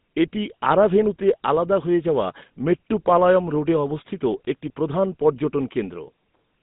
এটি আরাভেনুতে আলাদা হয়ে যাওয়া মেট্টুপালয়ম রোডে অবস্থিত একটি প্রধান পর্যটন কেন্দ্র।